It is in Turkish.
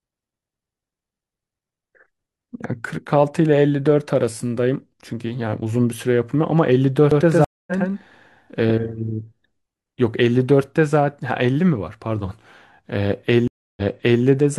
Yani 46 ile 54 arasındayım. Çünkü yani uzun bir süre yapılmıyor ama 54'te zaten e, yok 54'te zaten ha, 50 mi var? Pardon. E, 50'de